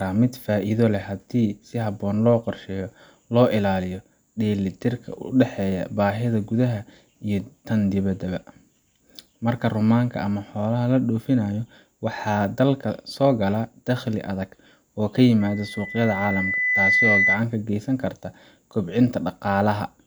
karaa mid faa'iido leh haddii si habboon loo qorsheeyo oo loo ilaaliyo dheelitirka u dhexeeya baahida gudaha iyo tan dibadda ba. Marka rumanka ama xoolaha la dhoofinayo, waxaa dalka soo gala dakhli adag oo ka yimaada suuqyada caalamka, taasoo gacan ka geysan karta kobcinta dhaqaalaha,